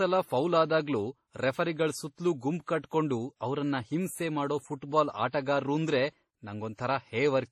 ಸಲ ಫೌಲ್ ಆದಾಗ್ಲೂ ರೆಫರಿಗಳ್ ಸುತ್ಲೂ ಗುಂಪ್ಕಟ್ಕೊಂಡು ಅವ್ರನ್ನ ಹಿಂಸೆ ಮಾಡೋ ಫುಟ್ಬಾಲ್ ಆಟಗಾರ್ರೂಂದ್ರೆ ನಂಗೊಂಥರ ಹೇವರ್ಕೆ